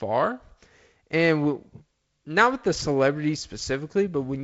afar and w- not with the celebrities specifically but when